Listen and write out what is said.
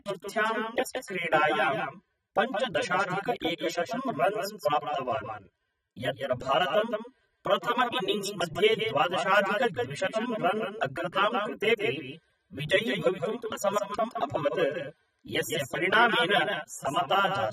चतुर्थ्यां टेस्ट्क्रीडायां पञ्चदशाधिकएकशतं रन्स् प्राप्तावान्, यत्र भारतं प्रथम इन्निङ्ग्स् मध्ये द्वादशाधिकद्विशतं रन् अग्रतां कृतेपि विजयीभवितुं असमर्थम् अभवत्, यस्य परिणामेन समता